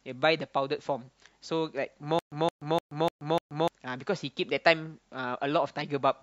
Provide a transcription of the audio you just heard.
and buy the powdered form so like more uh because he keep that time uh a lot of tiger barb